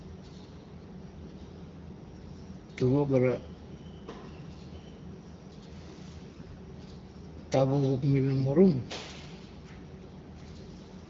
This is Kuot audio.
turo ga luvugup mila murum